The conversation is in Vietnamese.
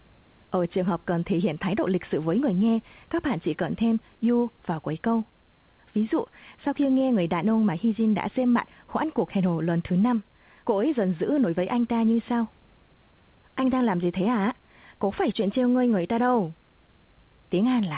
Ở trường hợp cần thể hiện thái độ lịch sự với người nghe, các bạn chỉ cần thêm you vào cuối câu. Ví dụ, sau khi nghe người đàn ông mà Hyjin đã xem mặt hoãn cuộc hẹn hò lần thứ năm, cô ấy dần giữ nổi với anh ta như sau. Anh đang làm gì thế ạ? À? Có phải chuyện trêu ngơi người ta đâu. tiếng Hàn là